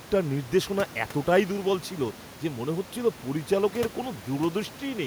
নাটকটার নির্দেশনা এতটাই দুর্বল ছিল যে মনে হচ্ছিল পরিচালকের কোনও দূরদৃষ্টিই নেই।